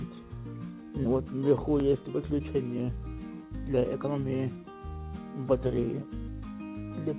вот вверху есть выключение для экономии батареи или